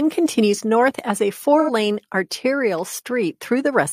continues north as a four-lane arterial street through the rest